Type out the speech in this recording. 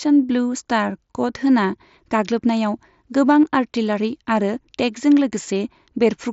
blue star क'ड होना गाग्लोबनायाव गोबां आर्टिलारि आरो टेंकजों लोगोसे बेरफ्रुग्रा